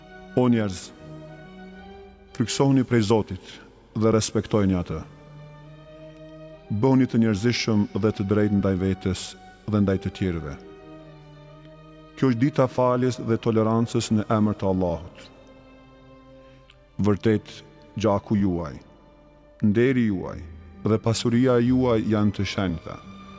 po njerës, fryksoni prej Zotit dhe respektojnë atë. Bëni të njerëzishëm dhe të drejtë ndaj vetës dhe ndaj të tjerëve. Kjo është dita faljes dhe tolerancës në emër të Allahut. Vërtet, gjaku juaj nderi juaj dhe pasuria juaj janë të shenjta